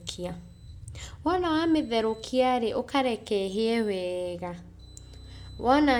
Wona wamĩtherũkia rĩ, ũkareke ĩhĩe wega, wona